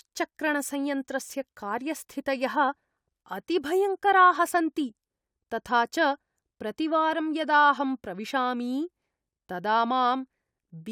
पुनश्चक्रणसंयन्त्रस्य कार्यस्थितयः अतिभयङ्कराः सन्ति, तथा च प्रतिवारं यदाहं प्रविशामि, तदा मां